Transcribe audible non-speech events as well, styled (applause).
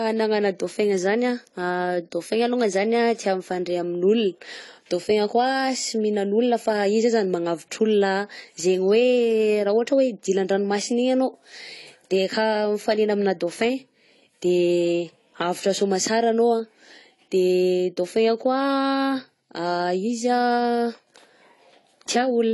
anagna dauphin-gna zany an, (hesitation) dauphin-gna alaonga zany a tia mifandre amin'ny olo, dauphin-gna koà sy minan'olo fa izy azany magnavotr'olo zegny hoe (hesitation) raha ohatra hoe dila an-dranomasina igny anao de ka mifanena amina dauphin de avotra saomantsara anao an, de dauphin koà (hesitation) izy a (hesitation) tia olo.